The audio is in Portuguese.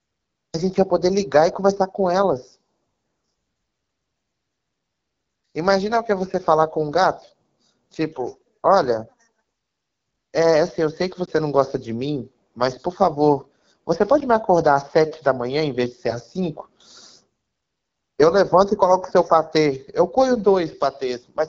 a gente ia poder ligar e conversar com elas. Imagina o que é você falar com um gato. Tipo, olha, é assim, eu sei que você não gosta de mim, mas por favor, você pode me acordar às sete da manhã em vez de ser às cinco? Eu levanto e coloco seu patê. Eu coio dois patês, mas